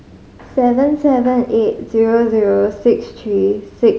seven seven eight zero zero six three six